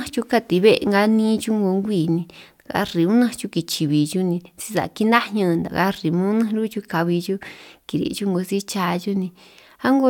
unanj chuj katin' be' nga niin chuj ngo ngwii ni ta arri unanj chuj kichiij bi chuj, ni sisa' kinaaj ñaan ni ta karri unanj ñún chuj kabi chuj kiri' chuj 'ngo si cha chuj ni, a'ngo